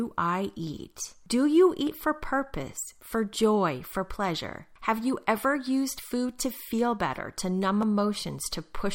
I eat? Do you eat for purpose, for joy, for pleasure? Have you ever used food to feel better, to numb emotions, to push